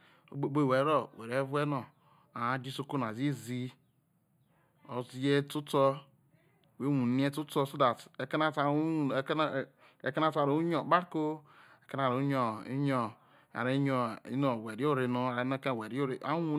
ogbe kpobino whe rro whe re uuei no o hai je isoko na ziezi a jei to to owuhnetoto so that eke no osui to wuhre eke no sa ro yo okpako eke no o royo yo u re yo no whe re ore no whe re ore